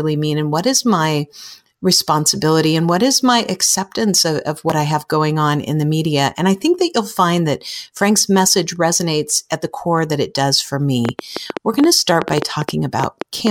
really mean? And what is my responsibility and what is my acceptance of, of what I have going on in the media. And I think that you'll find that Frank's message resonates at the core that it does for me. We're going to start by talking about